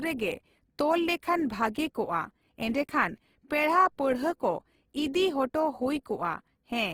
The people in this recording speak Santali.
ᱨᱮᱜᱮ ᱛᱚᱞ ᱞᱮᱠᱷᱟᱱ ᱵᱷᱟᱹᱜᱤ ᱠᱚᱜᱼᱟ᱾ ᱮᱸᱰᱮ ᱠᱷᱟᱱ ᱯᱮᱲᱟᱼᱯᱟᱺᱲᱦᱟᱹ ᱠᱚ ᱤᱫᱤ ᱦᱚᱴᱚ ᱦᱩᱭ ᱠᱚᱜᱼᱟ᱾ ᱦᱮᱸ᱾